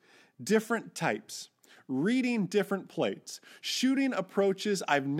different types, reading different plates, shooting approaches I've